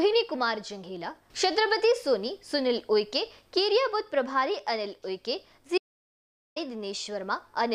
कुमार जंगेला छत्रपति सोनी सुनील उइके केरिया बुद्ध प्रभारी अनिल उइके जीरिया दिनेश वर्मा